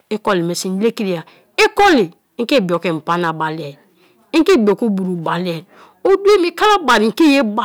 ikoli me so ile kri ya; iko li ike ibioku mbana balea; ike ibioku buru balea, odu emi, kalahari ike ye